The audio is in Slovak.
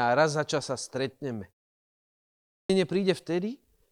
a raz za čas sa stretneme. Prebudenie príde vtedy,